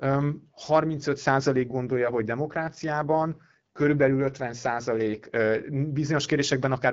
35% gondolja, hogy demokráciában, körülbelül 50%, bizonyos kérdésekben akár